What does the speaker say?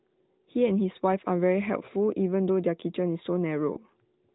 he and his wife are very helpful even though their kitchen is so narrow